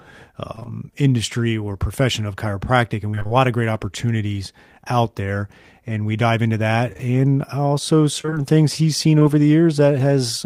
um, industry or profession of chiropractic. And we have a lot of great opportunities out there, and we dive into that and also certain things he's seen over the years that has.